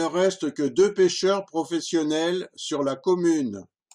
reste que deux pêcheurs professionnels sur la commune.